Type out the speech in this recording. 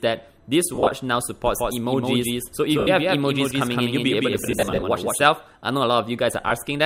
that this watch now supports emojis. So if you have emojis coming in, you'll be able to see them on the watch itself. I know a lot of you guys are asking